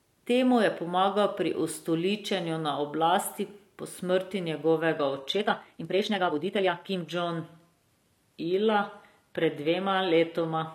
Temu je pomagal pri ustoličenju na oblasti po smrti njegovega očeta in prejšnjega voditelja Kim Džong Ila pred dvema letoma.